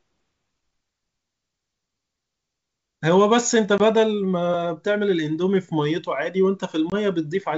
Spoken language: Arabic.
هو بس انت بدل ما بتعمل الاندومي في ميته عادي وانت في الميه بتضيف عليه